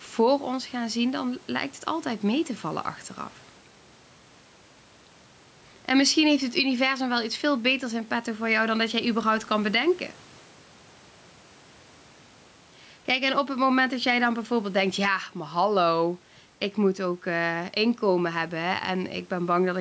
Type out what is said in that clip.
voor ons gaan zien, dan lijkt het altijd mee te vallen achteraf. En misschien heeft het universum wel iets veel beters in petto voor jou dan dat jij überhaupt kan bedenken. Kijk, en op het moment dat jij dan bijvoorbeeld denkt: ja, maar hallo, ik moet ook eh, inkomen hebben en ik ben bang dat